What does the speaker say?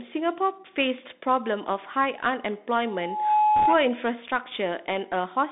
Singapore faced problem of high unemployment poor infrastructure and a hostile